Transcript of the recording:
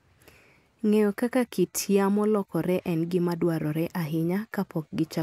Ng'eyo kaka kit yamo lokore en gima dwarore ahinya kapok gichako